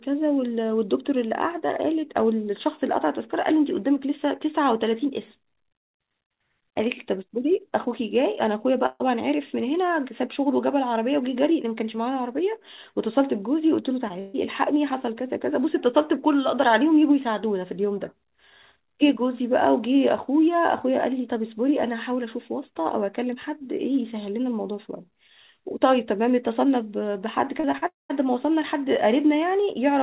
كذا وال- والدكتور اللي قاعده قالت او الشخص اللي قطع التذكره قال لي انت قدامك لسه 39 اسم قالت لي طب اصبري اخوكي جاي انا اخويا بقى طبعا عرف من هنا ساب شغله وجاب العربيه وجه جري لان ما كانش معانا عربيه واتصلت بجوزي قلت له تعالى لي الحقني حصل كذا كذا بصي اتصلت بكل اللي اقدر عليهم يجوا يساعدونا في اليوم ده جه جوزي بقى وجه اخويا اخويا قال لي طب اصبري انا هحاول اشوف واسطه او اكلم حد ايه يسهل لنا الموضوع شويه طيب تمام اتصلنا ب- بحد كذا حد لحد ما وصلنا لحد قريبنا يعني يعرف